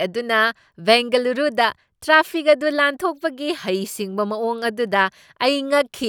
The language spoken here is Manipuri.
ꯑꯗꯨꯅ ꯕꯦꯡꯒꯂꯨꯔꯨꯗ ꯇ꯭ꯔꯥꯐꯤꯛ ꯑꯗꯨ ꯂꯥꯟꯊꯣꯛꯄꯒꯤ ꯍꯩꯁꯤꯡꯕ ꯃꯑꯣꯡ ꯑꯗꯨꯗ ꯑꯩ ꯉꯛꯈꯤ꯫